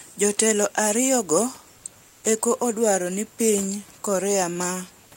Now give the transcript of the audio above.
Jotelo ariyo go eko odwaro ni piny Korea ma